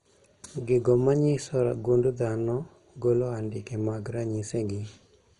Gigo manyiso gund dhano golo andike mag ranyisi gi